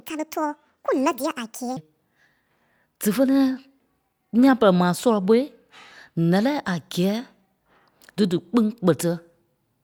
dítare tɔ̂ɔ kú lɛ́ dia a gɛɛ dife nia- nia-pɛ́lɛ maa sɔlɔ ɓôi lɛlɛɛ a gɛɛ dí díkpîŋ kpɛ́tɛ.